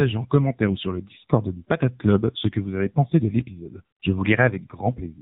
en commentaire ou sur le Discord du Patate Club ce que vous avez pensé de l'épisode. Je vous lirai avec grand plaisir.